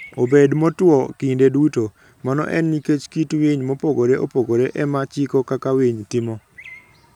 obed motwo kinde duto. Mano en nikech kit winy mopogore opogore e ma chiko kaka winy timo.